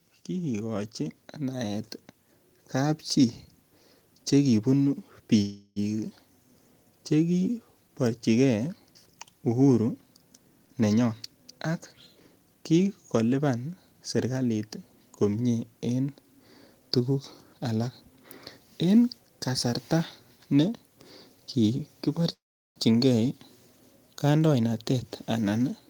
kikekochi naet kap chii chekipunu piik cheki porchikei Uhuru nenyoo ak kikolipan serikalit komie en tukuk alak en kasarta nekikiporchinkei kandoinatet anan